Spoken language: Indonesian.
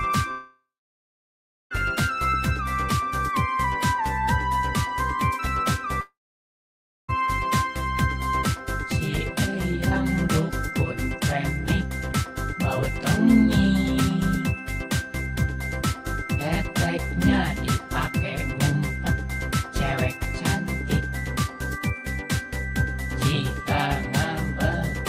like nut